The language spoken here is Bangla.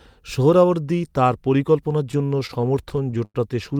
সোহরাওয়ার্দী তার পরিকল্পনার জন্য সমর্থন জোটাতে শুরু